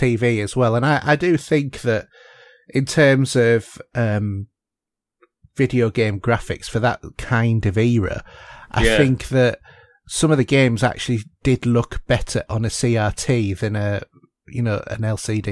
TV as well, and I, I do think that in terms of um, video game graphics for that kind of era, I yeah. think that some of the games actually did look better on a CRT than a you know an LCD